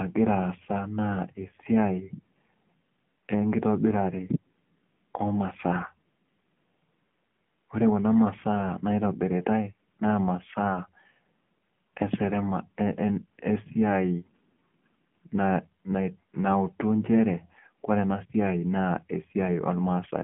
nagira aasa naa esiai enitobirare oo masaa. Ore kuna masaa naitobiritai naa masaa esiai nautu nchere kore ena siai naa esiai olmaasani.